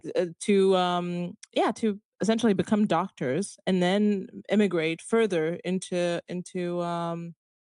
uh, to, um, yeah, to essentially become doctors and then immigrate further into into um,